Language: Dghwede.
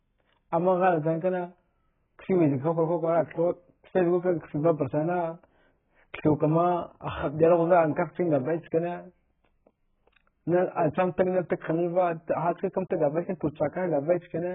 amma ghalna sana kna kfiwida kwarka kwakwara akthugha kfi zgurkagakfi babarsana kthukamaa haɓdilghzaɗan kagh chkane gabɗai chkane nan atchama tagnil tag hniva ha. a skakamta gabɗai chkane tuchakkaha gabɗai chkane